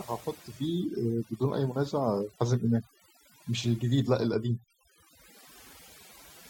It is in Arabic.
هحط فيه آه، بدون اي منازع آه، حازم امام مش الجديد لا القديم